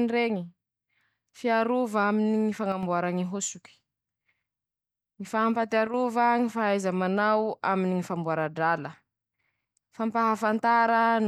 reñy, fiarova aminy ñy fañamboara ñy hosoky, ñy fahampatiarova ñy fahaiza manao aminy ñy famboara drala, fampahafantara